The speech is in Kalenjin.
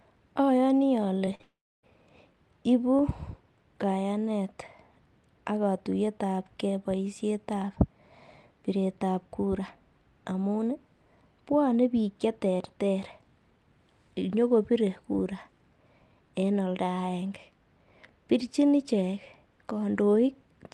Oyoni ole ibu kayanet ak kotuiyet ab ge boisiietab piret ab kura amun bwone biik che terter inyokobire kura en oldo agenge. Pirchin ichek kandoik